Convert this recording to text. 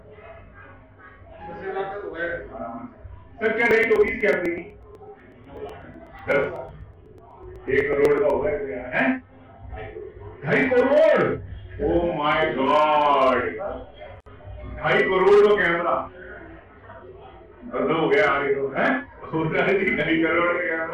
sir क्या rate होगी इस कैमरे दस एक करोड़ का हो होगा है ढाई करोड़ ओ माय गॉड ढाई करोड़ का कैमरा गजब हो गया आगे तो है ढाई करोड़ का कैमरा